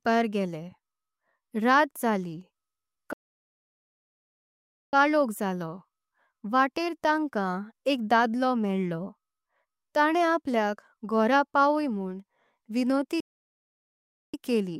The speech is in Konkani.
त्रिपार गेले। रात जाली काळोख झाला वाटे तांका एक धडळो मेळलो। तांनेम आपल्याक घोरं पावई म्होण विनंती केली